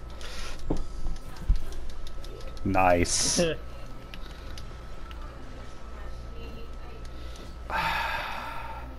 Nice. Damn